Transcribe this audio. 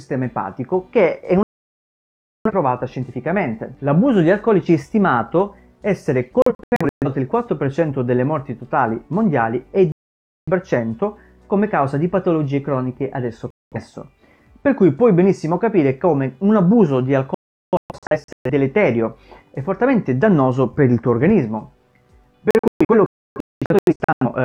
sistema epatico, che è una provata scientificamente. L'abuso di alcolici è stimato essere colpevole di oltre il 4% delle morti totali mondiali ed 5% come causa di patologie croniche ad esso connesso. Per cui puoi benissimo capire come un abuso di alcolici possa essere deleterio e fortemente dannoso per il tuo organismo. Per cui quello che i ricercatori stanno